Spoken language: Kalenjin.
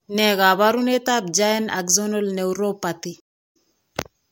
Ne kaabaunetap Giant Axonal Neuropathy?